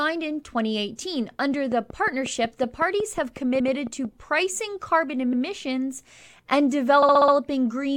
signed in 2018. Under the partnership, the parties have committed to pricing carbon emissions and developing green